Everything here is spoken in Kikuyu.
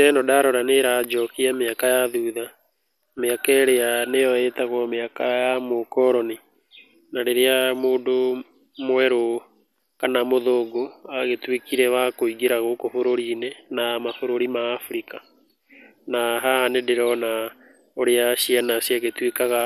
ĩno ndarora nĩ ĩranjokia mĩaka ya thutha, mĩaka ĩrĩa nĩyo ĩtagwo mĩaka ya mũkoroni, na rĩrĩa mũndũ mwerũ kana mũthũngũ agĩtuĩkire wa kũingĩra gũkũ bũrũri-inĩ na mabũrũri ma Africa. Na haha nĩ ndĩrona ũrĩa ciana ciagĩtuĩkaga